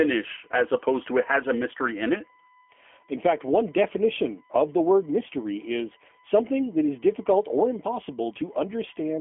finish as opposed to it has a mystery in it. In fact, one definition of the word mystery is something that is difficult or impossible to understand